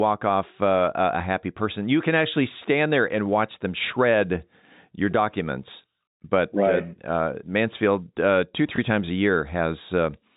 walk off uh, a happy person. You can actually stand there and watch them shred your documents. But uh, right. uh, Mansfield uh, two three times a year has uh,